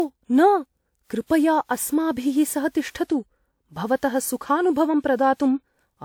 न... कृपया अस्माभिः सह तिष्ठतु, भवतः सुखानुभवम् प्रदातुम्